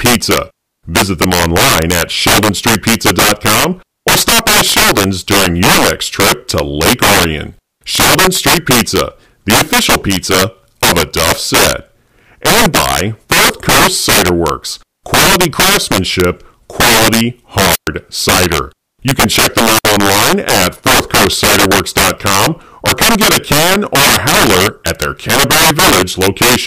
Pizza. Visit them online at sheldonstreetpizza.com or stop by Sheldon's during your next trip to Lake Orion. Sheldon Street Pizza, the official pizza of A Duff Said. And by Fourth Coast Cider Works, quality craftsmanship, quality hard cider. You can check them online at fourthcoastciderworks.com or come get a can or a howler at their Canterbury Village location.